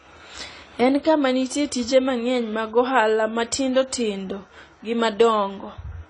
en kama nitie tije mang’eny mag ohala matindotindo gi madongo,